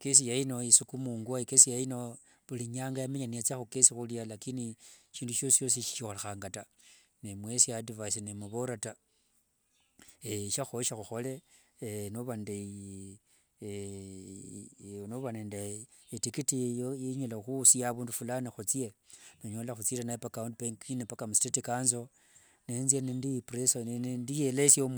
icase yae ino isukumungwa icase yae ino vuri nyanga yamenya niyatsia hucase hurya lakini shindu shyosishyosi syehorehanga taa nemweresia advice nemuvorera taa. Shyahuhoyeshe huhole nova nende itikiti inyala huhuusya avundu fulani hutsie nonyola hutsire naye mpaka pengine mu street council nenzia nindi eleza